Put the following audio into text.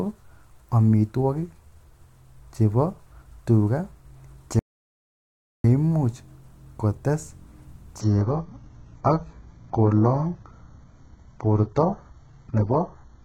amitwogik chebo tuga che imuch kotes ak kolong borto nebo tuga.